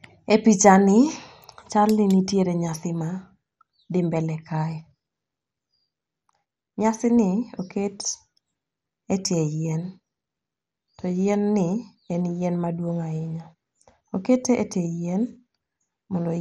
E picha ni chal ni nitiere nyasi ma dhi mbele kae. Nyasi ni oket e tie yien to yien ni en yien maduong' ahinya . Okete e tie yien mondo